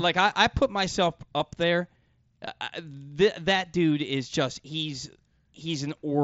Like I, I put myself up there. Uh, th- that dude is just he's he's an